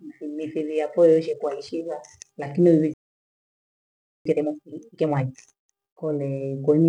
nifuliefilie apereshi kwaeshiva lakini niwingie sehemu nkemwayi, kulee kwenye